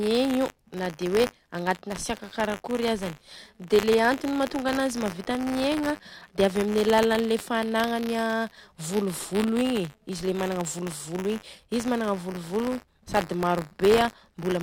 miegna io nade hoe agnatinasiaka karakory aza. Dia le antony mantonga ananjy mavita miegna dia avy amin'ny alalan'ny fanagnany volovolo igny. Izy le managna volovolo igny, izy managna volovolo sady maro be a, mbola